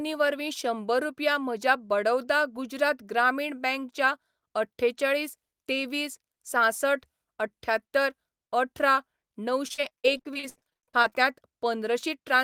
वरवीं शंबर रुपया म्हज्या बडौदा गुजरात ग्रामीण बँक च्या अठ्ठेचाळीस तेवीस सांसठ अठ्यांत्तर अठरा णवशें एकवीस खात्यांत पंद्रशी